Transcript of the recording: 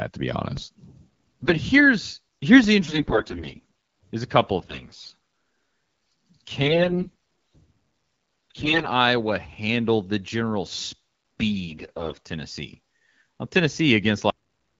that, to be honest. But here's here's the interesting part to me is a couple of things. Can can Iowa handle the general speed of Tennessee? Well, Tennessee against